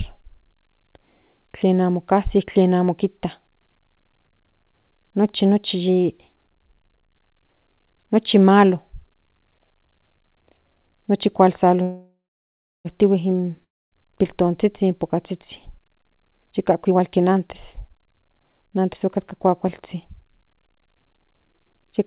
tlen amo kasik tlen amo kijta nochi nochi malo nochi kualsalotihue in pipiltonzhin huan pokazhizhi yeka ako igual ken antes okatka kuakualzhin yeka